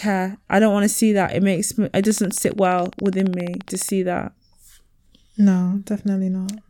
care. I don't want to see that. It makes me. It doesn't sit well within me to see that. No, definitely not.